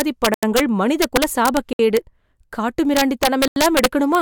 சாதிப்படங்கள் மனித குல சாபக்கேடு! காட்டு மிராண்டித் தனமெல்லாம் எடுக்கனுமா